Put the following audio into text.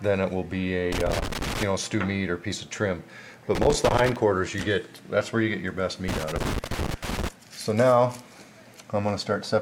then it will be a, uh, you know, stew meat or piece of trim. But most of the hindquarters you get, that's where you get your best meat out of. So now, I'm gonna start